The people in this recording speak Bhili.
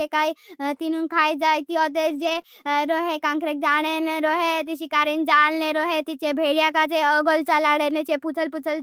काई सिनुंखाई जाई, ती आते जे रोहे। कांखरक्य जपने ने रोहे। ती शिकारीग घेंन सधे जपने लेगे। ति ऐकी घेध का डिटो बड़ने के रिक्र दिड़ द करो